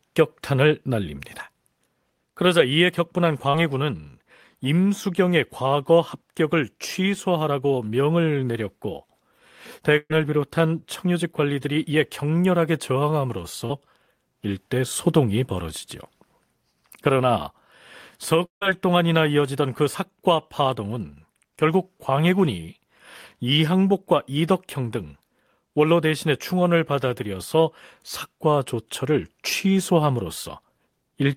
직격탄을 날립니다. 그러자 이에 격분한 광해군은 임수경의 과거 합격을 취소하라고 명을 내렸고 대관을 비롯한 청유직 관리들이 이에 격렬하게 저항함으로써 일대 소동이 벌어지죠. 그러나 석 달 동안이나 이어지던 그 삭과 파동은 결국 광해군이 이항복과 이덕형 등 원로 대신의 충원을 받아들여서 삭과 조처를 취소함으로써